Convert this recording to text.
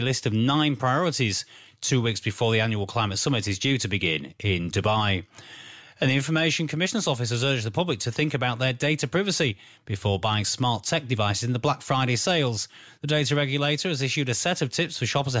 list of nine priorities two weeks before the annual climate summit is due to begin in Dubai. And the Information Commissioner's Office has urged the public to think about their data privacy before buying smart tech devices in the Black Friday sales. The data regulator has issued a set of tips for shoppers